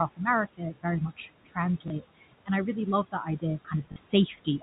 across America very much translate. And I really love that idea of kind of the safety